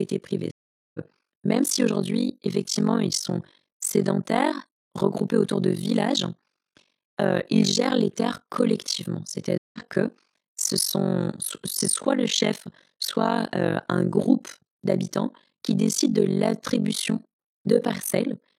privée. même si aujourd'hui, effectivement, ils sont sédentaires, regroupés autour de villages, euh, ils gèrent les terres collectivement. C'est-à-dire que ce sont, c'est soit le chef, soit euh, un groupe d'habitants qui décide de l'attribution de parcelles,